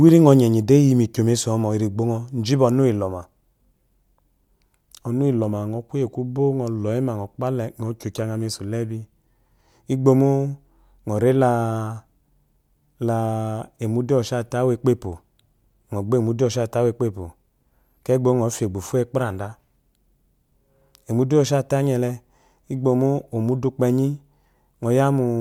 ngɔ enyi ikyo mesau igbongo ji bo ɔnu lɔma. ɔnu wu uɔma kuye. kubo ngɔ lɔma yima ngɔ kpalayi elu kyangha mesu lébi. igbo mo ngɔ rela mudu lyi oshata ukpenpo, ngɔ gba emudu lyi oshata ukpenpo, ekeyi igbomo ngɔ fya agbufu ukperada. emudu lyi oshata nyele igbomo omudu ukpenyi ngɔ